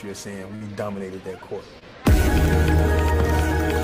of saying we dominated that court.